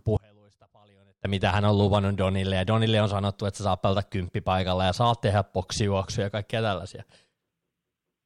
mitä hän on luvannut Donille. Ja Donille on sanottu, että sä saa pelata kymppipaikalla ja saa tehdä boksijuoksuja ja kaikkea tällaisia.